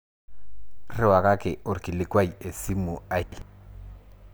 Rriwakaki orkilikuai esimu ai